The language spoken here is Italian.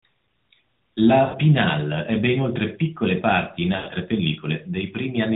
La Pinal ebbe inoltre piccole parti in altre pellicole dei primi anni